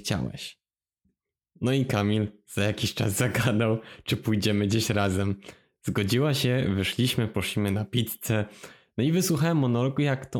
chciałeś. No i Kamil za jakiś czas zagadał, czy pójdziemy gdzieś razem. Zgodziła się, wyszliśmy, poszliśmy na pizzę. No i wysłuchałem monologu, jak to